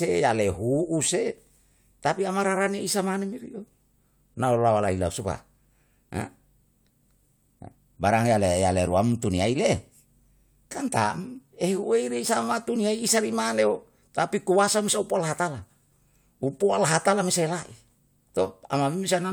se yale hu'hu se, tapi ama rarani isa mane. Nau lawalai lau supa, barang yale yale ruam tuniyai le? Kan tam. ehu eirisa ma tuniyai isa ri maneo, tapi kuasa umsopo lahatan upua lahatala me se lan, to? Amanusa nam